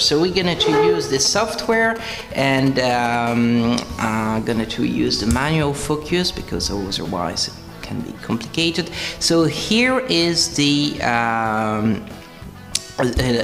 So we're gonna use this software and um, I'm uh, gonna to use the manual focus because otherwise it can be complicated. So here is the um, uh,